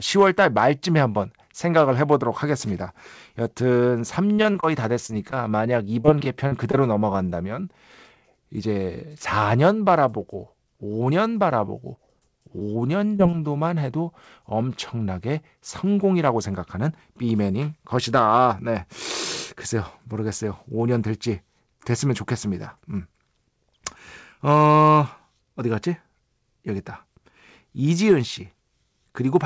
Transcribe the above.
10월 달 말쯤에 한번 생각을 해보도록 하겠습니다. 여튼 3년 거의 다 됐으니까 만약 이번 개편 그대로 넘어간다면 이제 4년 바라보고 5년 바라보고 5년 정도만 해도 엄청나게 성공이라고 생각하는 비맨인 것이다. 네. 글쎄요. 모르겠어요. 5년 될지 됐으면 좋겠습니다. 음. 어, 어디 갔지? 여기 있다. 이지은 씨, 그리고